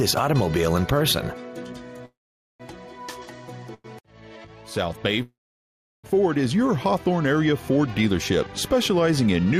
this automobile in person. South Bay Ford is your Hawthorne area Ford dealership, specializing in